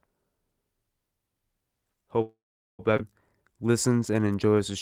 Hope everyone listens and enjoys the